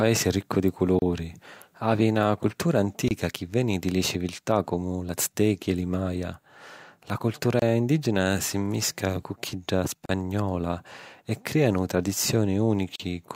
paisi riccu di culuri, Havi na cultura antica chi veni di li civiltà comu l’aztechi e li maja. La cultura indìgena si mmisca cu chidda spagnola e crìanu tradizioni ùnichi